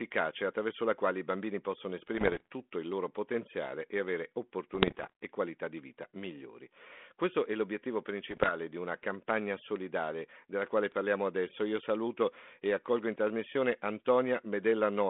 efficace attraverso la quale i bambini possono esprimere tutto il loro potenziale e avere opportunità e qualità di vita migliori. Questo è l'obiettivo principale di una campagna solidale della della quale parliamo adesso. Io saluto e accolgo in trasmissione Antonia Medella